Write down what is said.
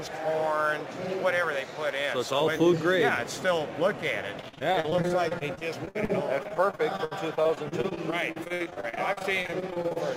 corn, whatever they put in. So it's all food grade. Yeah, it's still, look at it. Yeah. It looks like they just put it on. That's perfect from 2002. Right, food grade. I've seen them for